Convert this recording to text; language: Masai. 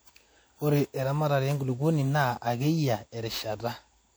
ore eramatare enkuluponi naa akeyie erishata